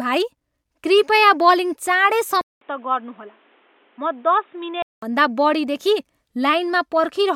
भाइ, कृपया बिलिङ चाँडै समाप्त गर्नुहोला! म दस मिनेटभन्दा बढीदेखि लाइनमा पर्खिरहेको